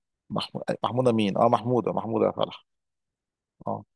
محمود محمودة مين اه محمودة محمودة يا فرح اه